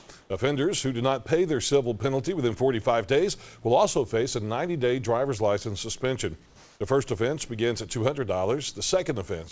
Offenders who do not pay their civil penalty within 45 days will also face a 90 day driver's license suspension. The first offense begins at $200, the second offense